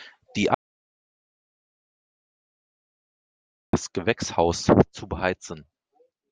Die das Gewächshaus zu beheizen.